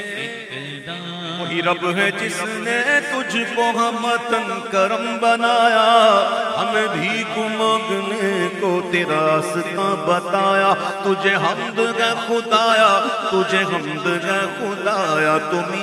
रब है जिसने तुझको हम तन करम बनाया हम भी मांगने को तेरा सता बताया तुझे हमद है खुदाया तुझे हमद है खुदाया तुम्हें